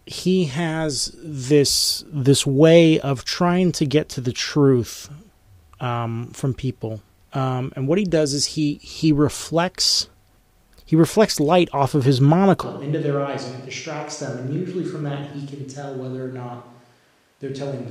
he has this this way of trying to get to the truth um, from people. Um, and what he does is he he reflects he reflects light off of his monocle into their eyes and it distracts them and usually from that he can tell whether or not they're telling the